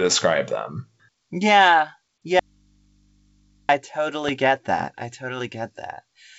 describe them. Yeah. Yeah, I totally get that. I totally get that.